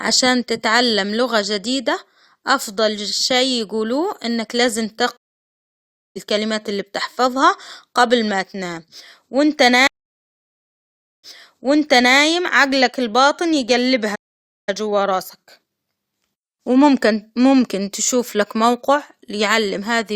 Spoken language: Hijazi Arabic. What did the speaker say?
عشان تتعلم لغة جديدة، أفضل شي يجولوه إنك لازم تقرأ الكلمات اللي بتحفظها قبل ما تنام، وإنت نايم عجلك الباطن يجلبها جوا راسك، وممكن -ممكن تشوف لك موقع ليعلم هذي